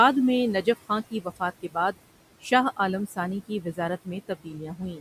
بعد میں نجف خاں کی وفات کے بعد شاہ عالم ثانی کی وزارت میں تبدیلیاں ہوئیں